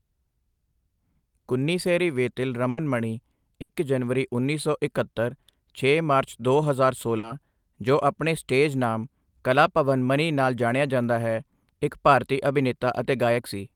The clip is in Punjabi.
ਕੁੰਨੀਸੇਰੀ ਵੇਤਿਲ ਰਮਨ ਮਣੀ ਇੱਕ ਜਨਵਰੀ ਉੱਨੀ ਸੌ ਇੱਕਹੱਤਰ ਛੇ ਮਾਰਚ ਦੋ ਹਜ਼ਾਰ ਸੋਲਾਂ, ਜੋ ਆਪਣੇ ਸਟੇਜ ਨਾਮ ਕਲਾਭਵਨ ਮਨੀ ਨਾਲ ਜਾਣਿਆ ਜਾਂਦਾ ਹੈ, ਇੱਕ ਭਾਰਤੀ ਅਭਿਨੇਤਾ ਅਤੇ ਗਾਇਕ ਸੀ।